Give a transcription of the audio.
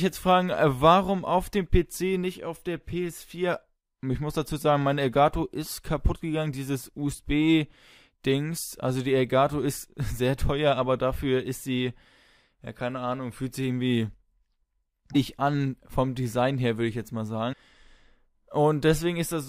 jetzt fragen, äh, warum auf dem PC, nicht auf der PS4? Ich muss dazu sagen, mein Elgato ist kaputt gegangen, dieses USB-Dings. Also die Elgato ist sehr teuer, aber dafür ist sie ja, keine Ahnung, fühlt sich irgendwie billig an vom Design her, würde ich jetzt mal sagen. Und deswegen ist das